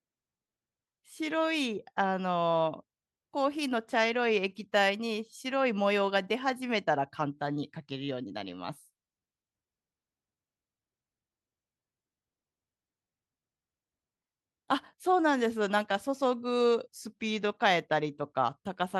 白い、あの、コーヒーの茶色い液体に白い模様が出始めたら簡単にかけるようになります。あ、そうなんです。なんか注ぐスピード変えたりとか、高さ